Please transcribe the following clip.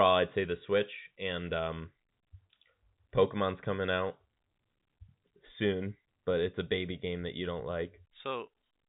I'd say the Switch and um, Pokemon's coming out soon, but it's a baby game that you don't like. So